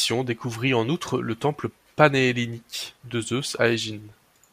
découvrit en outre le temple panhellénique de Zeus à Égine.